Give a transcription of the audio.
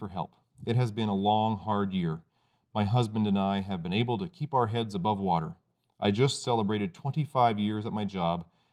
for help. It has been a long, hard year. My husband and I have been able to keep our heads above water. I just celebrated 25 years at my job